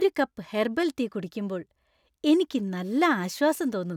ഒരു cup herbal tea കുടിക്കുമ്പോൾ എനിക്ക് നല്ല ആശ്വാസം തോന്നുന്നു.